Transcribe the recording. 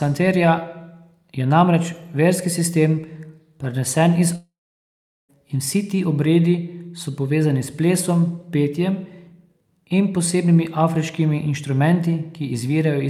santeria je namreč verski sistem, prenesen iz in vsi ti obredi so povezani s plesom, petjem in posebnimi afriškimi inštrumenti, ki izvirajo